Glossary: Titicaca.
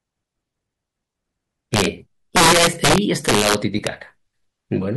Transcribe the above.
Eh, y es- ahí está el lago Titicaca. Bueno,